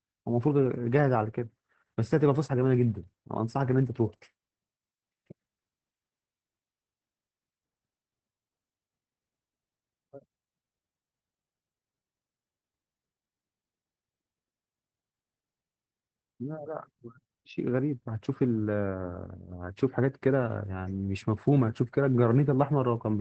ومفروض جاهز على كده بس هتبقى فسحه جميله جدا أنا انصحك ان انت تروح لا لا شيء غريب هتشوف ال هتشوف حاجات كده يعني مش مفهومه هتشوف كده الجرانيت الاحمر لو كان